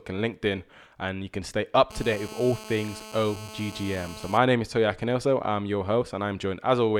and LinkedIn. And you can stay up to date with all things OGGM. So my name is Toya Canelso. I'm your host, and I'm joined, as always,